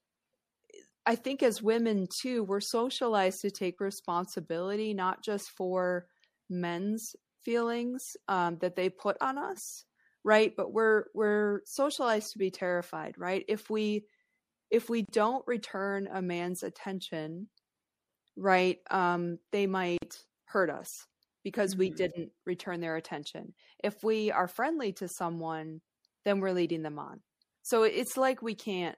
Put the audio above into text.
i think as women too we're socialized to take responsibility not just for men's feelings um, that they put on us right but we're we're socialized to be terrified right if we if we don't return a man's attention right um they might hurt us because we mm-hmm. didn't return their attention if we are friendly to someone then we're leading them on so it's like we can't